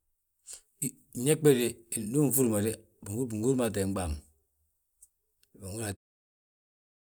Gñég bége ndu ufúrma dé, bingi húr mo ateengim bàa ma, bihúri a teengim bàa ma.